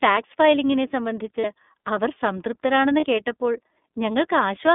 tax ഫയലിങ്ങിനെ സംബന്ധിച്ച് അവർ സംതൃപ്തരാണെന്ന് കേട്ടപ്പോൾ ഞങ്ങൾക്ക്